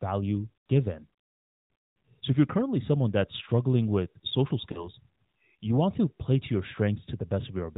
value given. So if you're currently someone that's struggling with social skills, you want to play to your strengths to the best of your